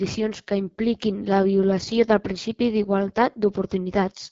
condicions que impliquin la violació del principi d'igualtat d'oportunitats.